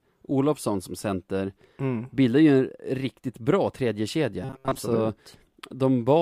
Olofsson som center mm. bildar ju en riktigt bra tredje kedja. Alltså, Absolut. Alltså, de